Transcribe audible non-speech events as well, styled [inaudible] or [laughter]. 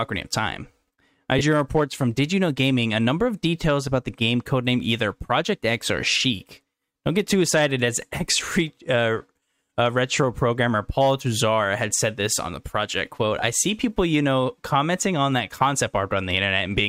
Ocarina of Time. IGN reports from Did You Know Gaming a number of details about the game codename either Project X or Sheik. Don't get too excited, as [laughs] X uh, uh, retro programmer Paul Tozour had said this on the project quote. I see people, you know, commenting on that concept art on the internet and being